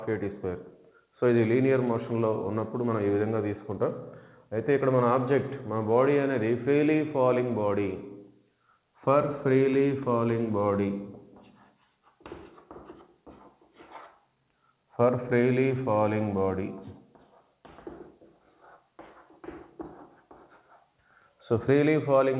ఏటీ square so ఇది linear మోషన్లో ఉన్నప్పుడు మనం ఈ విధంగా తీసుకుంటాం అయితే ఇక్కడ మన ఆబ్జెక్ట్ మన బాడీ అనేది freely falling body for freely falling body for freely falling body so freely falling